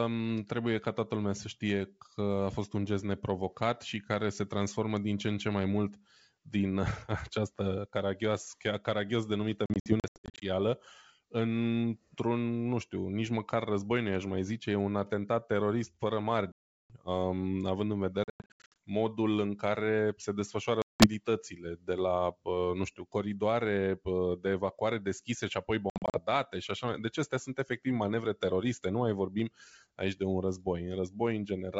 um, trebuie ca toată lumea să știe că a fost un gest neprovocat și care se transformă din ce în ce mai mult din această caragios, caragios denumită misiune specială într-un, nu știu, nici măcar război nu aș mai zice, e un atentat terorist fără margini, um, având în vedere modul în care se desfășoară ostilitățile, de la, nu știu, coridoare de evacuare deschise și apoi bombardate și așa. Deci astea sunt efectiv manevre teroriste, nu mai vorbim aici de un război. În război, în general,